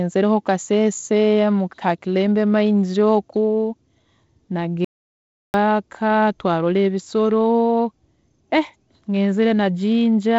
ngenzireho Kaseese ha kilembe mines oku, nagenda paaka twarola ebisolo, ngenzire na Jinja,